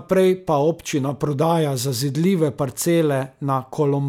naprej pa občina prodaja zazidljive parcele na